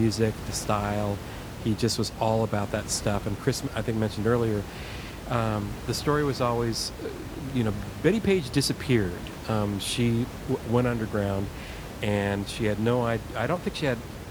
music, the style. He just was all about that stuff. And Chris, I think mentioned earlier, um, the story was always, uh, you know, Bettie Page disappeared. Um, she w- went underground, and she had no. I don't think she had